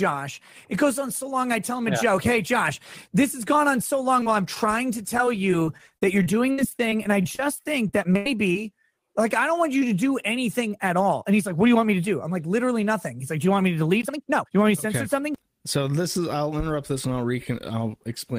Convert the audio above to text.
Josh. It goes on so long, I tell him a yeah. joke. Hey, Josh, this has gone on so long while I'm trying to tell you that you're doing this thing. And I just think that maybe like, I don't want you to do anything at all. And he's like, What do you want me to do? I'm like, Literally nothing. He's like, Do you want me to delete something? No. Do you want me to censor okay. something? So this is, I'll interrupt this and I'll, recon- I'll explain.